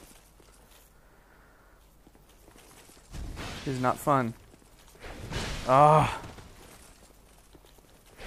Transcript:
is not fun. Ah. Oh.